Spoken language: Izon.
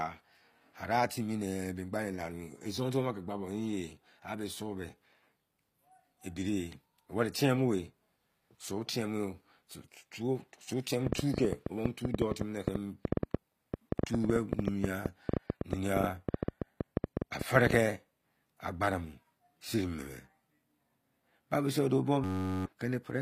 areai, areai timi nẹ bẹ gba idia mẹnẹ mẹ izon otu ama ke gba nẹ inyẹ ane sọ me ebi yẹ wẹrẹ tie yẹ mọ sọ tie mọ e funtie mo tu kẹ mu tu do timi nẹkẹ tụ mẹ mu numuya aferẹkẹ akparimo sin me kẹnẹ pre